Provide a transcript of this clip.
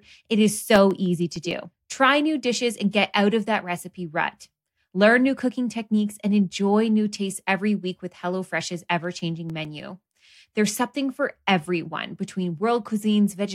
It is so easy to do. Try new dishes and get out of that recipe rut. Learn new cooking techniques and enjoy new tastes every week with HelloFresh's ever changing menu. There's something for everyone between world cuisines,